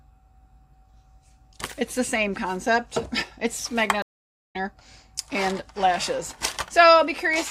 It's the same concept. It's magnetic eyeliner and lashes. So I'll be curious